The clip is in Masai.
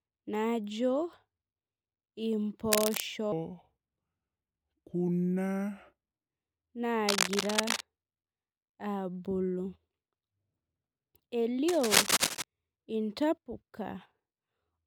najo impoosho kuna nagira abulu. Elio intapuka